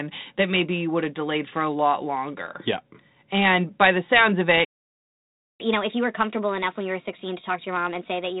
that maybe you would have delayed for a lot longer yeah and by the sounds of it, you know, if you were comfortable enough when you were 16 to talk to your mom and say that you